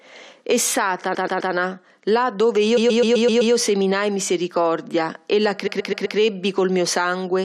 E Satana, là dove io seminai misericordia e la crebbi col mio sangue,